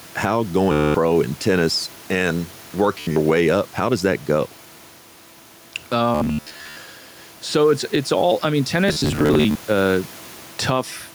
how going pro in tennis and working your way up, how does that go? Um, so it's it's all. I mean, tennis is really uh, tough